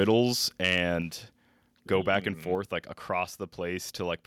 riddles and go back and mm. forth like across the place to like